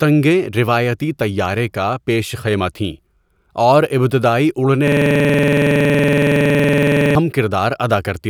پتنگیں روایتی طَیّارَے کا پیش خیمہ تھیں اور ابتدائی اڑنے اہم کردار ادا کرتی